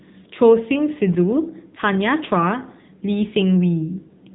Choor Singh Sidhu Tanya Chua Lee Seng Wee